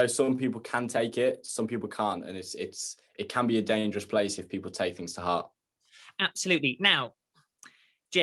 some people can take it some people can't and it's it's it can be a dangerous place if people take things to heart absolutely now